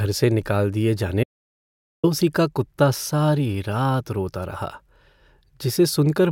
घर से निकाल दिए जाने पड़ोसी का कुत्ता सारी रात रोता रहा जिसे सुनकर